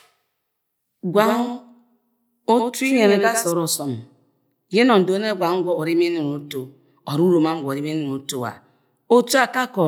gwamg utu ue̱ nye̱u ne̱ ga sọ urimi ye. nuug ndot ne̱ gwang gwo̱ urimi ni ni utu or uromo am gwo̱ urimini ni utu ula utu akake̱